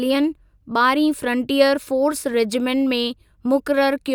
battalion, ॿारहीं frontier force regiment में मुक़ररु